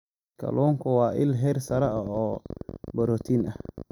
Kalluunku waa il heer sare ah oo borotiin ah.